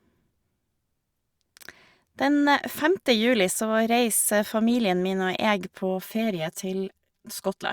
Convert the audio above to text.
Den femte juli så reiser familien min og jeg på ferie til Skottland.